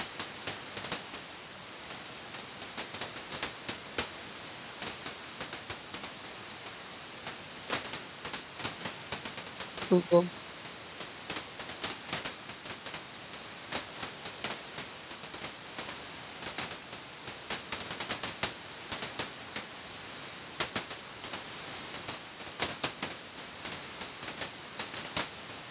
بالظبط